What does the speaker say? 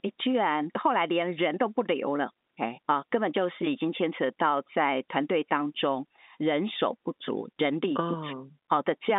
哎，居然后来连人都不留了。哎，啊，根本就是已经牵扯到在团队当中人手不足、人力不足，好的这